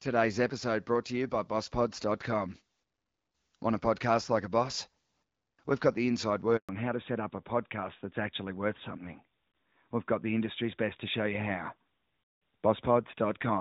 Today's episode brought to you by BossPods.com. Want a podcast like a boss? We've got the inside word on how to set up a podcast that's actually worth something. We've got the industry's best to show you how. BossPods.com.